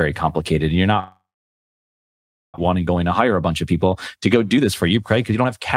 very complicated. And you're not one and going to hire a bunch of people to go do this for you, Craig, because you don't have